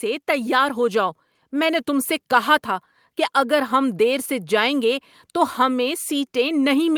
سے تیار ہو جاؤ! میں نے تم سے کہا تھا اگر ہم دیر سے جائیں گے تو ہمیں سیٹیں نہیں